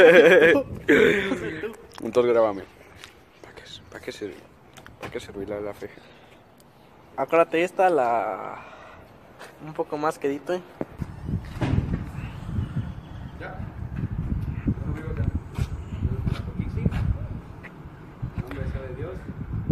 Entonces grábame. ¿Para qué, para qué sirve? ¿Para qué servir la, fe? Acuérdate esta, la... Un poco más quedito, pasa. ¿eh?